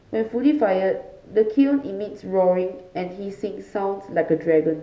when fully fired the kiln emits roaring and hissing sounds like a dragon